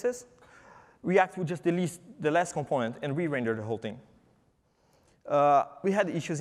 React would just delete the last component and re-render the whole thing. Uh, we had issues